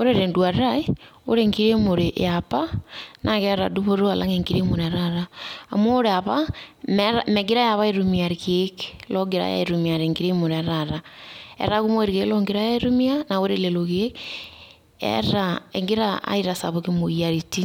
Ore te enduata ai, ore enkiremore e apa naa keeta dupoto alang' enkiremore etaata. Amu ore apa meetai megirai apa aitumia irkeek loogirai aitumia te enkiremore etaata, etaa kumok irkeek oogirai aitumia naa ore lelo keek eeta, egira aitasapuk imoyiaritin